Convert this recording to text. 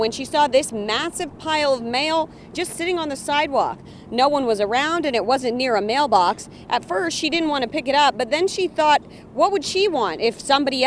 when she saw this massive pile of mail just sitting on the sidewalk. No one was around and it wasn't near a mailbox. At first, she didn't want to pick it up, but then she thought, what would she want if somebody